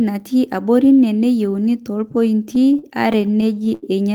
naatii abori ine neyieuni toompointi are neji